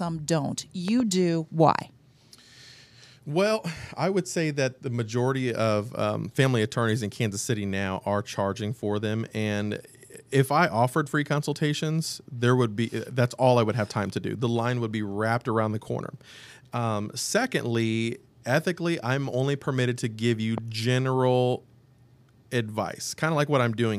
some don't. You do. Why? Well, I would say that the majority of um, family attorneys in Kansas City now are charging for them, and if I offered free consultations, there would be eh, that's all I would have time to do. The line would be wrapped around the corner. Um, secondly, ethically, I'm only permitted to give you general advice, kind of like what I'm doing